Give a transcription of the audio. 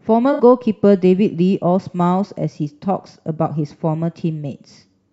former goalkeeper David Lee all smiles as he's talks about his former team mates